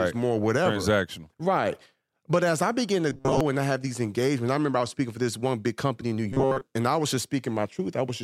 just more whatever. Transactional. Right. But as I begin to go and I have these engagements, I remember I was speaking for this one big company in New York, and I was just speaking my truth. I was just